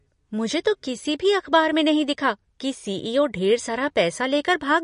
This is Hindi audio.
मुझे तो किसी भी अखबार में नहीं दिखा कि सीईओ ढेर सारा पैसा लेकर भाग